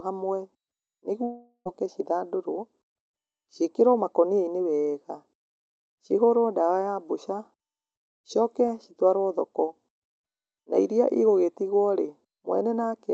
hamwe nĩguo icoke cithandũrwo, ciĩkĩrwo makũnia-inĩ wega, cihũrwo ndawa ya mbũca, icoke citwarwo thoko, na iria igũgĩtigwo rĩ, mwene nake